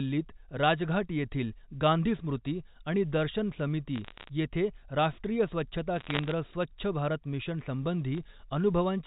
दिल्लीत राजघाट येथील गांधी स्मृती आणि दर्शन समिती येथे राष्ट्रीय स्वच्छता केंद्र स्वच्छ भारत मिशनसंबंधी अनुभवांच्या